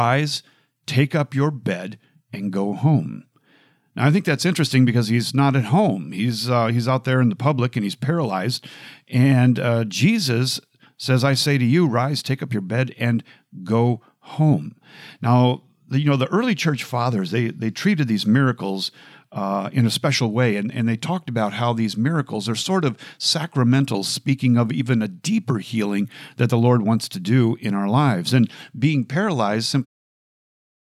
rise, take up your bed, and go home. Now, I think that's interesting because he's not at home. He's uh, he's out there in the public and he's paralyzed. And uh, Jesus says, I say to you, rise, take up your bed, and go home. Now, you know, the early church fathers, they, they treated these miracles uh, in a special way. And, and they talked about how these miracles are sort of sacramental, speaking of even a deeper healing that the Lord wants to do in our lives. And being paralyzed simply means that we,